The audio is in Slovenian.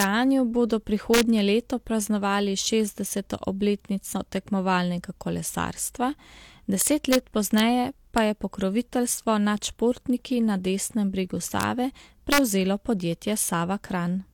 Kranju bodo prihodnje leto praznovali šestdeseto obletnico tekmovalnega kolesarstva, deset let pozneje pa je pokroviteljstvo nad športniki na desnem bregu Save prevzelo podjetje Sava Kranj.